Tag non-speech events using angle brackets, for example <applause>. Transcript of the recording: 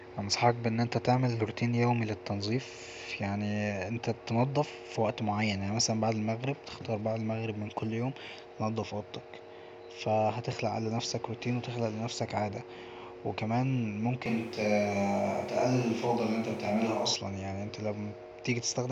أنصحك بأن أنت تعمل روتين يومي للتنضيف يعني انت تنضف في وقت معين يعني مثلا بعد المغرب تختار بعد المغرب من كل يوم تنضف اوضتك ف هتخلق لنفسك روتين وتخلق لنفسك عادة وكمان ممكن <hesitation> تقلل الفوضى اللي انت بتعملها اصلا يعني انت لما بتيجي تستخدم